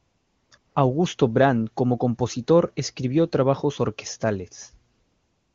Augusto Brandt como compositor escribió trabajos orquestales.